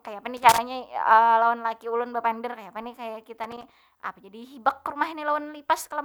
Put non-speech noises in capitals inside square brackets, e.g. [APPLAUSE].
kayapa ni caranya [HESITATION] lawan laki ulun bapander. Kayapa ni kaya kita ni apa jadi hibak rumah ini lawan lipas ka